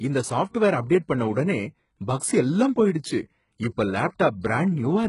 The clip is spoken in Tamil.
இந்த சாஃப்ட்வேர் அப்டேட் பண்ணவுடனே பக்ஸ் எல்லாம் போயிடுச்சு! இப்ப லேப்டாப் பிரான்ட் நியூவா